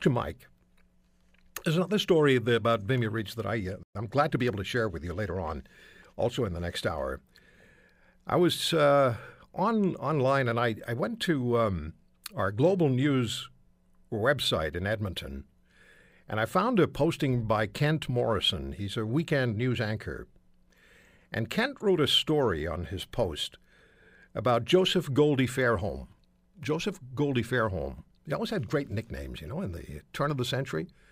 to Mike. There's another story about Vimy Ridge that I, uh, I'm glad to be able to share with you later on, also in the next hour. I was uh, on online, and I, I went to um, our Global News website in Edmonton, and I found a posting by Kent Morrison. He's a weekend news anchor. And Kent wrote a story on his post about Joseph Goldie Fairholm. Joseph Goldie Fairholm. He always had great nicknames, you know, in the turn of the century.